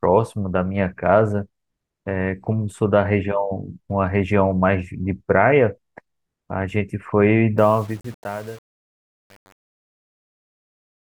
próximo da minha casa. É, Como sou da região, uma região mais de praia, a gente foi dar uma visitada, pegar um, um flat, a gente